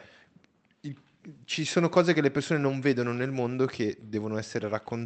ci sono cose che le persone non vedono nel mondo che devono essere